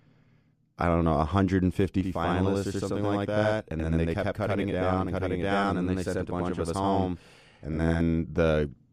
I don't know 150 finalists or something like that, and then they kept cutting it down and cutting it down, and then they sent a bunch of us home, and then the